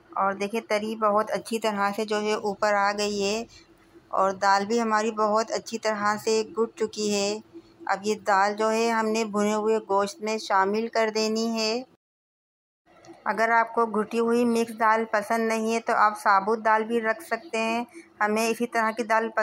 और देखिए तरी बहुत अच्छी तरह से जो है ऊपर आ गई है और दाल भी हमारी बहुत अच्छी तरह से गुट चुकी है अब ये दाल जो है हमने भुने हुए गोश्त में शामिल कर देनी है अगर आपको घुटी हुई मिक्स दाल पसंद नहीं है तो आप साबुत दाल भी रख सकते हैं हमें इसी तरह की दाल